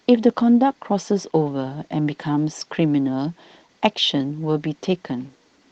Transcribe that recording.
if the conduct crosses over and becomes criminal action will be taken